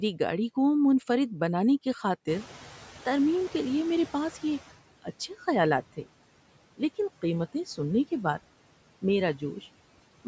گاڑی کو منفرد بنانے کی خاطر ترمیم کے لیے میرے پاس یہ اچھے خیالات تھے، لیکن قیمتیں سننے کے بعد میرا جوش